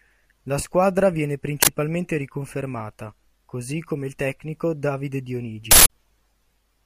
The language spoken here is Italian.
La squadra viene principalmente riconfermata, così come il tecnico Davide Dionigi.